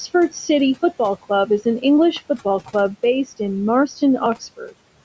Oxford City Football Club is an English football club based in Marston, Oxford.